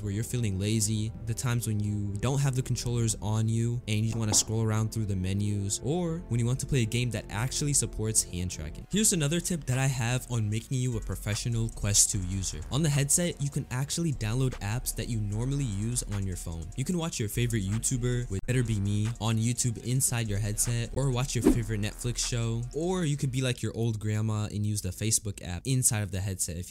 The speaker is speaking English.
where you're feeling lazy, the times when you don't have the controllers on you and you want to scroll around through the menus, or when you want to play a game that actually supports hand tracking. Here's another tip that I have on making you a professional Quest 2 user. On the headset, you can actually download apps that you normally use on your phone. You can watch your favorite YouTuber, better be me, on YouTube inside your headset or watch watch your favorite Netflix show, or you could be like your old grandma and use the Facebook app inside of the headset if